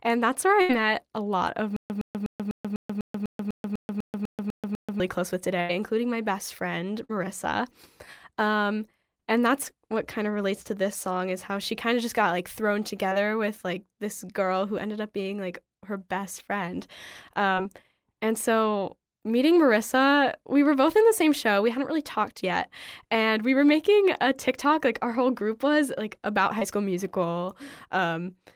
and that's where I met a lot of really close with today, including my best friend, Marissa. Um, and that's what kind of relates to this song is how she kind of just got like thrown together with like this girl who ended up being like her best friend. Um, and so meeting Marissa, we were both in the same show. We hadn't really talked yet. And we were making a TikTok, like our whole group was, like about High School Musical. Um,